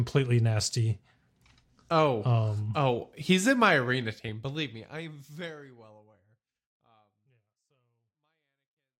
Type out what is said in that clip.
completely nasty. Oh, um, oh, he's in my arena team. Believe me, I am very well aware. Um, yeah. So my Anakin's